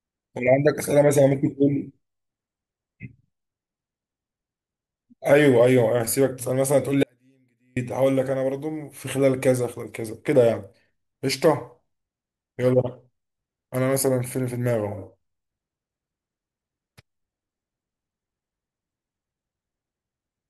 ولو عندك اسئله مثلا ممكن تقول ايوه ايوه هسيبك تسال مثلا تقول لي جديد هقول لك انا برضو في خلال كذا خلال كذا كده يعني قشطه يلا انا مثلا فيلم في دماغي اهو